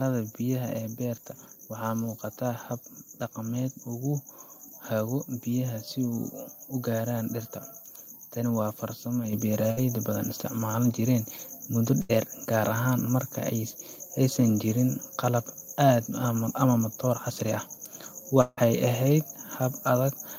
biyaha ee beerta, waxaa muuqata hab dhaqameed uu ku hago biyaha si ay u gaaraan dhirta. Tani waa farsamo ay beeraley badan isticmaali jireen muddo dheer, gaar ahaan marka aysan jirin qalab ama matooro casri ah. Waxay ahayd hab adag,